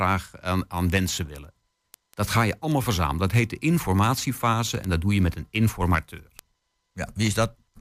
graag aan, aan wensen willen? Dat ga je allemaal verzamelen. Dat heet de informatiefase en dat doe je met een informateur. Ja, wie is dat?